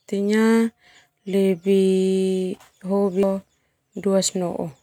Lebih hobi leo duas nou.